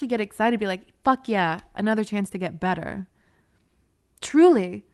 get excited, be like, fuck yeah, another chance to get better. Truly.